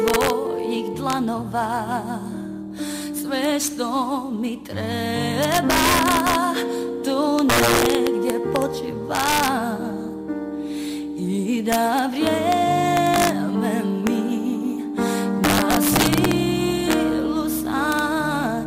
tvojih dlanova Sve što mi treba tu negdje počiva vida abriendo.